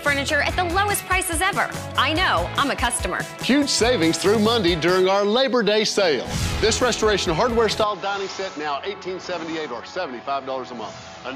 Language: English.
furniture at the lowest prices ever. I know, I'm a customer. Huge savings through Monday during our Labor Day sale. This restoration hardware style dining set now $1878 or $75 a month.